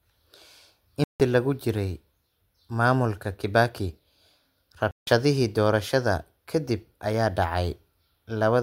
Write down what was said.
Intii lagu jiray maamulka Kibaki, rabshadihii doorashada ka dib ayaa dhacay lawada